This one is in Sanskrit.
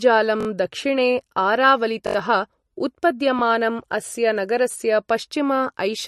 गिरिजालं दक्षिणे आरावलितः उत्पद्यमानम् अस्य नगरस्य पश्चिम